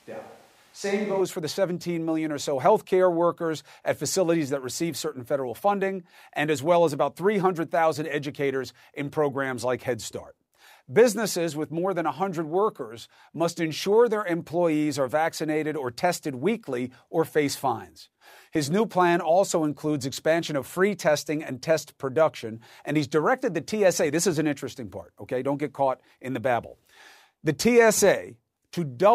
out. Same goes for the 17 million or so healthcare workers at facilities that receive certain federal funding, and as well as about 300,000 educators in programs like Head Start. Businesses with more than 100 workers must ensure their employees are vaccinated or tested weekly or face fines. His new plan also includes expansion of free testing and test production, and he's directed the TSA. This is an interesting part, okay? Don't get caught in the babble. The TSA to double